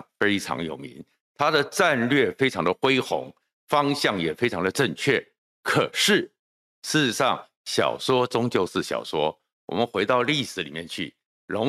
非常有名，他的战略非常的恢宏，方向也非常的正确。可是事实上，小说终究是小说。我们回到历史里面去，《龙